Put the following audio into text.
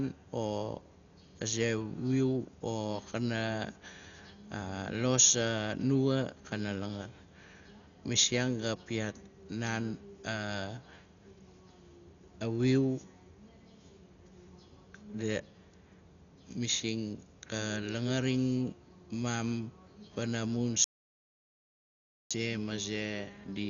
o aza wiu o kana a- alos anua kana langar. Masiang ga piat, naan a- a- wiu masing ka langaring mam, pana mun maze maze di